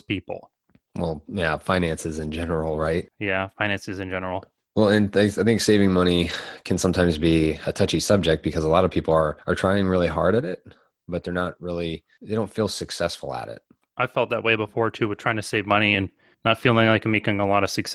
people. Well, yeah, finances in general, right? Yeah, finances in general. Well, and th- I think saving money can sometimes be a touchy subject because a lot of people are are trying really hard at it, but they're not really they don't feel successful at it. I felt that way before too with trying to save money and not feeling like I'm making a lot of